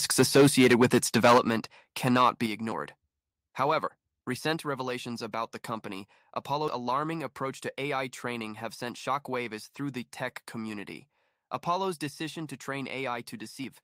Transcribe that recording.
risks associated with its development cannot be ignored. However, recent revelations about the company, Apollo's alarming approach to AI training, have sent shockwaves through the tech community. Apollo's decision to train AI to deceive